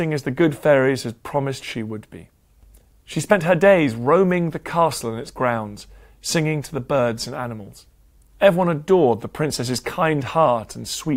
as the good fairies had promised she would be. She spent her days roaming the castle and its grounds, singing to the birds and animals. Everyone adored the princess's kind heart and sweet